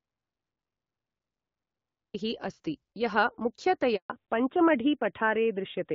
राष्ट्रियनिकुञ्जस्य अस्ति यः मुख्यतया पचमढ़ीपठारे दृश्यते ।